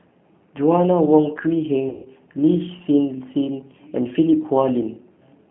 Joanna Wong Quee Heng Lin Hsin Hsin and Philip Hoalim